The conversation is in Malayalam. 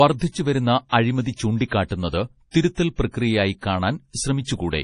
വർധിച്ചുവരുന്ന അഴിമതി ചൂണ്ടിക്കാട്ടുന്നത് തിരുത്തൽ പ്രക്രിയയായി കാണാൻ ശ്രമിച്ചു കൂടേ